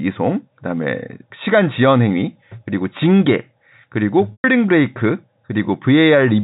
이송, 그다음에 시간 지연 행위, 그리고 징계, 그리고 쿨링 브레이크, 그리고 VAR